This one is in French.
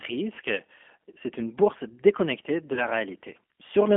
risque, c'est une bourse déconnectée de réalité. Sur le